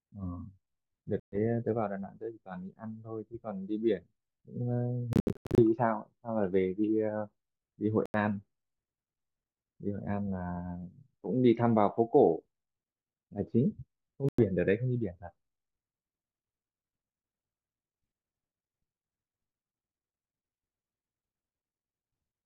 Ờ. Đợt đấy ờ, tớ vào Đà Nẵng tớ chỉ toàn đi ăn thôi chứ còn đi biển cũng, ờ, hình như không đi thì sao sao là về đi ờ, đi Hội An đi Hội An là cũng đi thăm vào phố cổ là chính không biển đợt đấy không đi biển thật